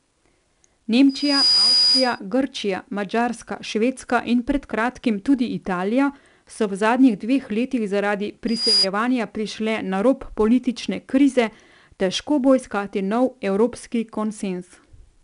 Nemčija, Avstrija, Grčija, Madžarska, Švedska in pred kratkim tudi Italija so v zadnjih dveh letih zaradi priseljevanja prišle na rob politične krize, težko bo iskati nov evropski konsenz.